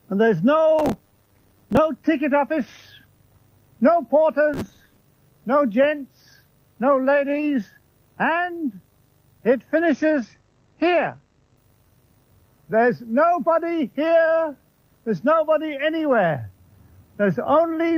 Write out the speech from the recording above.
and there's no, no ticket office, no porters, no gents, no ladies, and it finishes here. There's nobody here. There's nobody anywhere. There's only